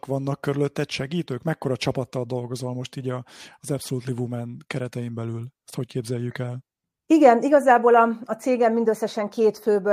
vannak körülötted segítők? Mekkora csapattal dolgozol most így az Absolutely Woman keretein belül? Ezt hogy képzeljük el? Igen, igazából a, a cégem mindösszesen két főből